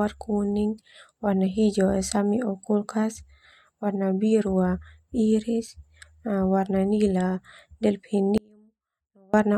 kuning, warna hijau zamioculcas, warna biru iris, warna nila delphinium, warna